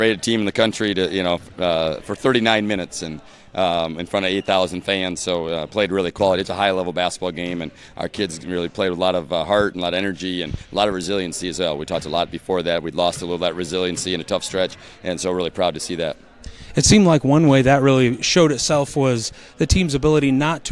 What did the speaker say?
team in the country to you know uh, for 39 minutes and. Um, in front of 8,000 fans, so uh, played really quality. It's a high-level basketball game, and our kids really played with a lot of uh, heart and a lot of energy and a lot of resiliency as well. We talked a lot before that. We'd lost a little of that resiliency in a tough stretch, and so really proud to see that it seemed like one way that really showed itself was the team's ability not